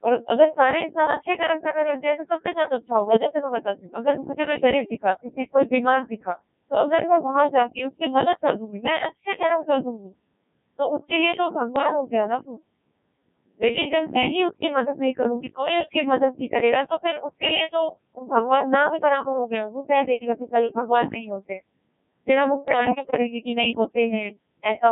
और अगर सारे इंसान अच्छे कर्म करने लग जाए तो सबके साथ अच्छा होगा जैसे मैं बताती हूँ अगर मुझे कोई गरीब दिखा किसी कोई बीमार दिखा तो अगर मैं वहां जाके उसकी मदद कर दूंगी मैं अच्छे कर्म कर दूंगी तो उसके लिए तो भगवान हो गया ना वो लेकिन जब मैं ही उसकी मदद नहीं करूंगी कोई उसकी मदद नहीं करेगा तो फिर उसके लिए तो वो भगवान ना के बराबर हो गए वो कह देगा कि कल भगवान नहीं होते फिर हम उस पे आर्ग्यू करेंगे कि नहीं होते हैं ऐसा